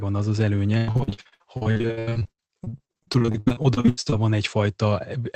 az az előnye, hogy, hogy tulajdonképpen oda-vissza van egyfajta